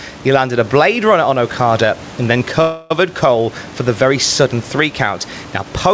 he landed a Blade Runner on Okada and then covered Cole for the very sudden three count. Now, post